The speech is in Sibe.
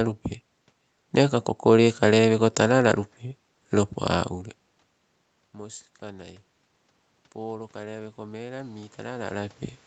laneka kokole kaleweko talalalupe, lopa ule. Moska nai polo kaleweko melang mii talala alape